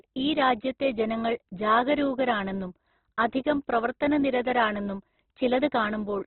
ഈ രാജ്യത്തെ ജനങ്ങള്‍ ജാഗരൂകരാണെന്നും അധികം പ്രവര്‍ത്തനനിരതരാണെന്നും ചിലതു കാണുമ്പോള്‍